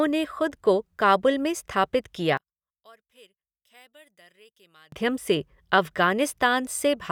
उन्होंने ख़ुद को काबुल में स्थापित किया और फिर ख़ैबर दर्रे के माध्यम से अफ़गानिस्तान से